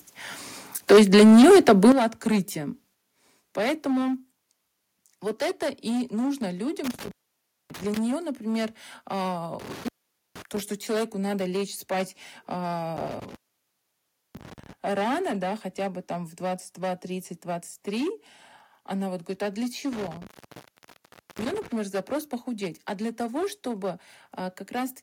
То есть для нее это было открытием. Поэтому вот это и нужно людям, нее, например, а, что человеку надо лечь спать а, рано, да, хотя бы там в 22, 30, 23, она вот говорит, а для чего? например, запрос похудеть, а для того, чтобы а, как раз-таки